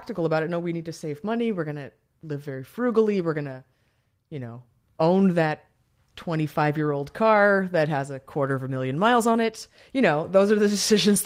practical about it. No, we need to save money. We're going to live very frugally. We're going to, you know, own that 25 year old car that has a quarter of a million miles on it. You know, those are the decisions